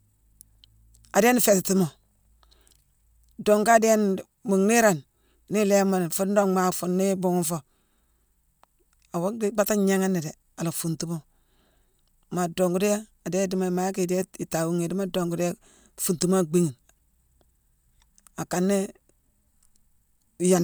Adééne féététimo. Dongu adééne déé mu niirane, nii iléémooni, fuune nonghmaag fuune nii ibuughune foo awoo dhii baata ngnééghééni déé. Ala fuuntu moo. Maa dongu déé, adéé diimo ma yick idéé itaawu ghi: idiimo dongu déé fuuntumoo ak bhiighine. Akanéé